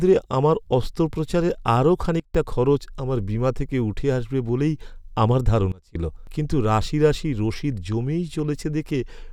আমার অস্ত্রোপচারের আরও খানিকটা খরচ আমার বীমা থেকে উঠে আসবে বলেই আমার ধারণা ছিল। কিন্তু রাশি রাশি রসিদ জমেই চলেছে দেখে